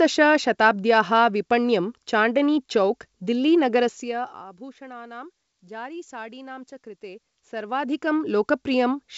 शताब्द्याः विपण्यं चाण्डनीचौक् दिल्लीनगरस्य आभूषणानाम्, जारीसाडीनां च कृते सर्वाधिकं लोकप्रियं